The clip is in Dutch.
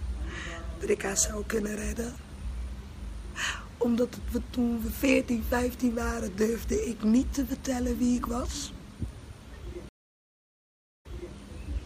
dat ik haar zou kunnen redden. Omdat we, toen we 14, 15 waren, durfde ik niet te vertellen wie ik was.